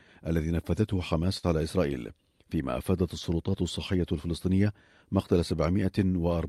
الذي نفذته حماس على إسرائيل فيما أفادت السلطات الصحية الفلسطينية مقتل 704